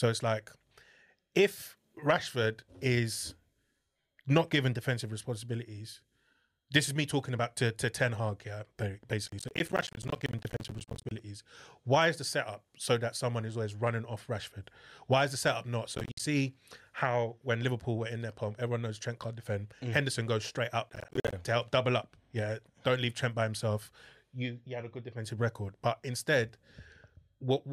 So it's like, if Rashford is not given defensive responsibilities, this is me talking about to, to Ten Hag, yeah, basically. So if Rashford's not given defensive responsibilities, why is the setup so that someone is always running off Rashford? Why is the setup not? So you see how when Liverpool were in their pomp, everyone knows Trent can't defend. Mm. Henderson goes straight out there yeah. to help double up. Yeah, don't leave Trent by himself. You you had a good defensive record, but instead what